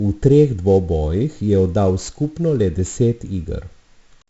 V treh dvobojih je oddal skupno le deset iger.